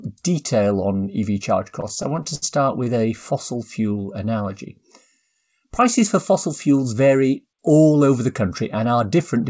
detail on EV charge costs, I want to start with a fossil fuel analogy. Prices for fossil fuels vary all over the country and are different